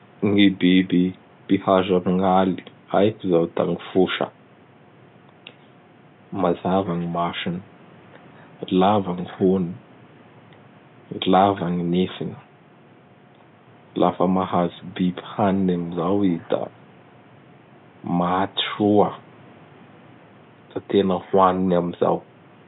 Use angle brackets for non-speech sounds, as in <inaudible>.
<noise> Gny biby mpihaza amignaly haiko izao da gn Fosa. Mazava gny masony, lava gny hohony, lava gn ny nifiny. Lafa mahazo biby haniny amin'izao i da <noise> maty soa, <noise> da tena <noise> hoaniny amin'izao.